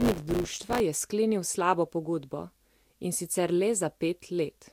društva je sklenil slabo pogodbo, in sicer le za pet let.